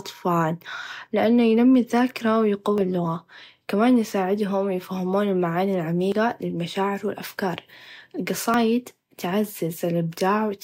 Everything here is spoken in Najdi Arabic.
للأطفال لأنه ينمي الذاكره و يقوي اللغه كمان يساعدهم يفهمون المعاني العميقه للمشاعر و الأفكار القصايد تعزز الإبداع و